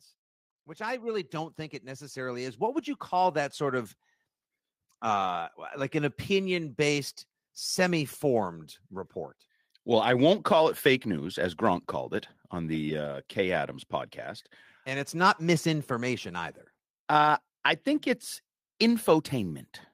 which I really don't think it necessarily is? What would you call that sort of uh, like an opinion based, semi formed report? Well, I won't call it fake news as Gronk called it on the uh, Kay Adams podcast. And it's not misinformation either. Uh, I think it's infotainment.